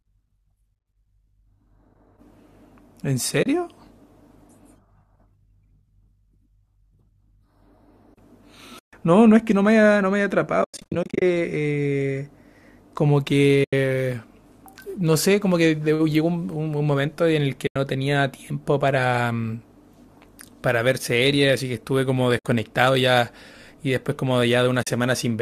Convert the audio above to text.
¿En serio? No, no es que no me haya, no me haya atrapado, sino que eh, como que no sé, como que de- llegó un, un- un momento en el que no tenía tiempo para, mm, para ver series, así que estuve como desconectado ya. Y después como ya de una semana sin